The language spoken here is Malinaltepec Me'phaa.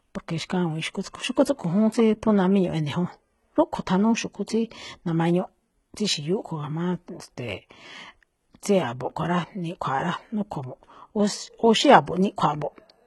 porque xkawi̱in xu̱kú tsúꞌkho̱. Xu̱kú tsúꞌkho̱ júún tsí phú namíñu ene̱ jún. Rúꞌkho̱ thanúú xu̱kú tsí na̱mañuꞌ, tsí xi̱yú kho̱ ga̱jma̱á, ste̱e̱, tsí a̱bo̱ꞌ kho̱ rá, niꞌkhua̱a̱ꞌ rá, núkho̱ mbo̱ꞌ. O xí a̱bo̱ꞌ niꞌkhua̱a̱ꞌ mbo̱ꞌ,